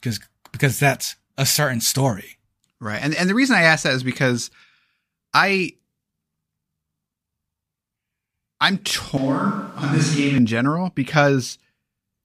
because because that's a certain story. Right. And and the reason I ask that is because I I'm torn on this game in general because